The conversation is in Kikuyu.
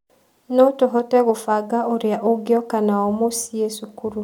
No tũhote kũbanga ũrĩa ũngĩoka nao mũciĩ cukuru